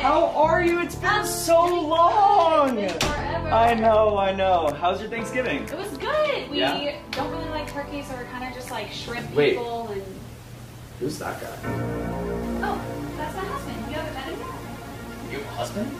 How are you? It's been so long! I know, I know. How's your Thanksgiving? It was good. We yeah. don't really like turkey, so we're kind of just like shrimp Wait. people and... Who's that guy? Oh, that's my husband. You haven't met him yet. Your husband?